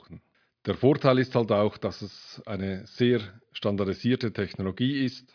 Der Vorteil ist halt auch, dass es eine sehr standardisierte Technologie ist,